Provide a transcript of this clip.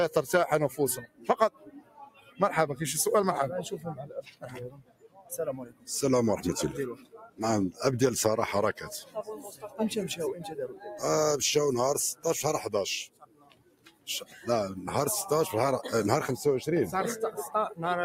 ترتاح نفوسنا فقط مرحبا كاين شي سؤال مرحبا نشوفهم على السلام عليكم السلام ورحمة الله نعم الاب ديال ساره حركات امتى مشاو امتى داروا آه مشاو نهار 16 شهر 11 لا نهار 16 في نهار 25 نهار 16 نهار